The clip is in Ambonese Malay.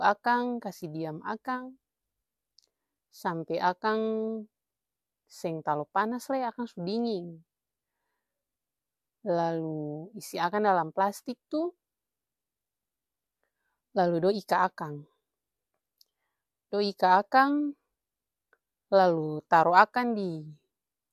akang, kasi diam akang sampe akang seng talalu panas lai akang su dinging. Lalu isi akang dalam plastik tuh, lalu dong ika akang. Dong ika akang lalu taru akang dikulkas